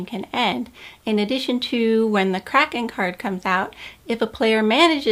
can end, in addition to when the Kraken card comes out if a player manages